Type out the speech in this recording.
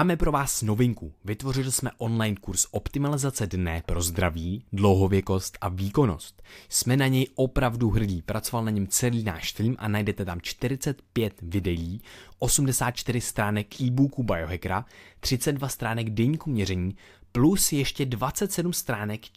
Máme pro vás novinku. Vytvořili jsme online kurz optimalizace dne pro zdraví, dlouhověkost a výkonnost. Jsme na něj opravdu hrdí. Pracoval na něm celý náš tým a najdete tam 45 videí, 84 stránek e-booku biohackera, 32 stránek denníku měření, plus ještě 27 stránek